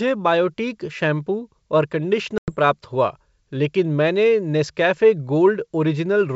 Biotique shampoo और conditioner प्राप्त हुआ लेकिन मैंने नेस्कैफ़े गोल्ड ओरिजिनल